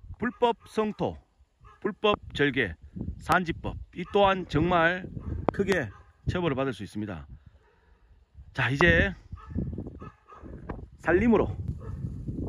불법 성토 불법 절개, 산지법 이 또한 정말 크게 처벌을 받을 수 있습니다. 자 이제 살림으로